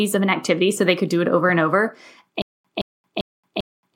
of an activity so they could do it over and over.